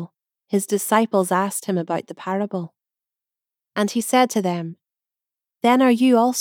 his disciples asked him about the parable. And he said to them, Then are you also